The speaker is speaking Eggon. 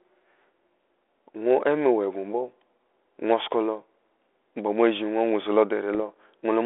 ŋwo ekpla wa gno mbo ŋwo skolo mba moa zhi ŋwo ba ŋwo zi lo da are lo ŋwo luma